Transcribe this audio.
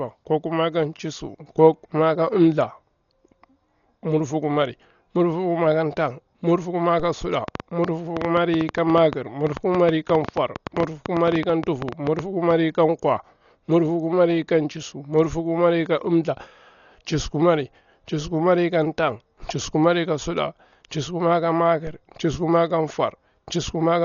kwakumar ka chisu, kwakumar ka umtha, murfikumari mari, murfikumari ka tang, murfikumari ka suɗa, murfukumai ka makir, murfukumari ka fwar, murfukumari ka tufu, murfukumari ka kwa, murfukumari ka murfa, murfukumari ka chisu, murfukumari ka umtha chisu kumari, chisukumari ka pal, chisu kumari ka suɗa, chisu kumari ka makir, chisu kumari ke fwar, chisu kumari